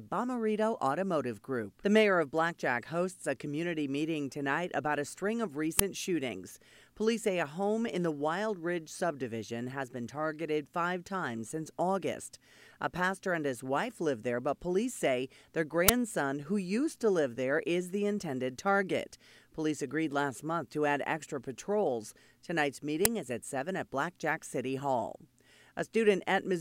Bomarito Automotive Group. The mayor of Black Jack hosts a community meeting tonight about a string of recent shootings. Police say a home in the Wild Ridge subdivision has been targeted five times since August. A pastor and his wife live there, but police say their grandson, who used to live there, is the intended target. Police agreed last month to add extra patrols. Tonight's meeting is at 7 at Black Jack City Hall. A student at